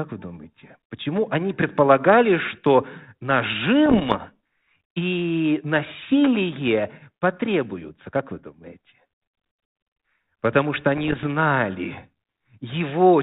Как вы думаете? Почему они предполагали, что нажим и насилие потребуются? Как вы думаете? Потому что они знали его